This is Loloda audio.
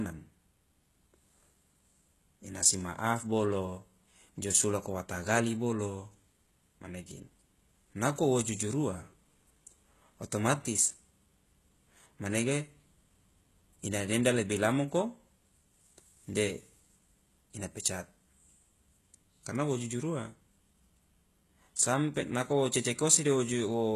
ina si maaf bolo jo suloko wa tagali bolo manege, nako wo jujur ua otomatis manege ina denda lebe lamoko de ina pecat karena wo jujur ua, sampe nako wo cecekosi de wo ju wo